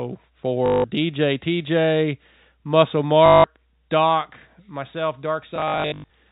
for DJ TJ, Muscle Mark, Doc, myself, Dark Side,